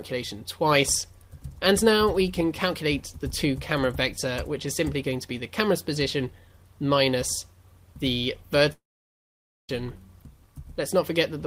calculation twice. And now we can calculate the two camera vector, which is simply going to be the camera's position minus the vertex's position. Let's not forget that the